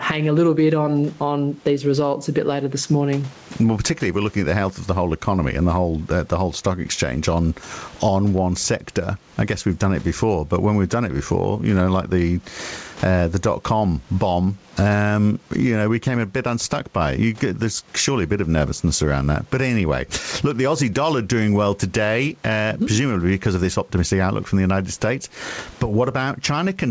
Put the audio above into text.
hang a little bit on on these results a bit later this morning well, particularly if we're looking at the health of the whole economy and the whole uh, the whole stock exchange on on one sector. I guess we've done it before, but when we've done it before, you know, like the uh, the dot com bomb, um, you know, we came a bit unstuck by it. You get, there's surely a bit of nervousness around that. But anyway, look, the Aussie dollar doing well today, uh, mm-hmm. presumably because of this optimistic outlook from the United States. But what about China